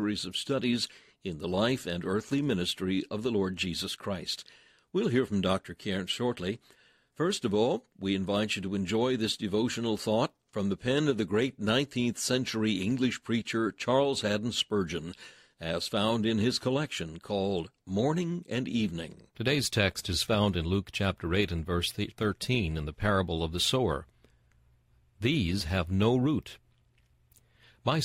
series of studies in the life and earthly ministry of the Lord Jesus Christ. We'll hear from Dr. Cairns shortly. First of all, we invite you to enjoy this devotional thought from the pen of the great 19th century English preacher Charles Haddon Spurgeon as found in his collection called Morning and Evening. Today's text is found in Luke chapter 8 and verse 13 in the parable of the sower. These have no root. My